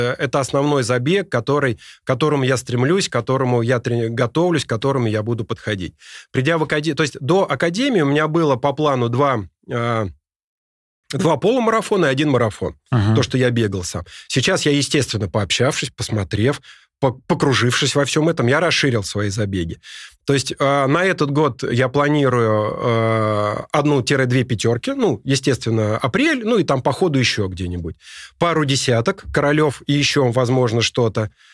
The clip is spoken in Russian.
э, это основной забег, который, к которому я стремлюсь, к которому я трени- готовлюсь, к которому я буду подходить. Придя в академию, то есть до академии у меня было по плану два э- Два полумарафона и один марафон. Ага. То, что я бегал сам. Сейчас я, естественно, пообщавшись, посмотрев, покружившись во всем этом, я расширил свои забеги. То есть э, на этот год я планирую э, одну-две пятерки, ну, естественно, апрель, ну и там по ходу еще где-нибудь. Пару десяток королев и еще, возможно, что-то.